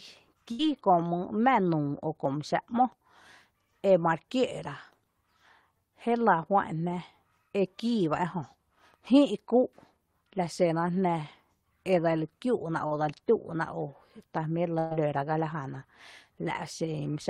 kíí köö mýyý mⱥⱥ nuu, kö mý xⱥⱥ’ ‘mó emare kiöö’ rá jelⱥ juá’n jnⱥ ekii bá ejö, jï’ kúú’ laxena jnⱥ edseli kiú’u’ ná o dseli túú’ ná o tajmí’ re lɇ re lǿra gála jäna, la’ xen mý